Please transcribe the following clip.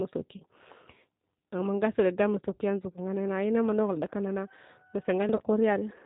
sauki amungasa dadamun saukiya ndzuk nganne na inama noghul dakanana masungana kuryad